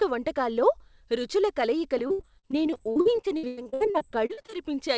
వంటకాల్లో రుచుల కలయికలు నేను ఊహించని విధంగా నా కళ్ళు తెరిపించాయి.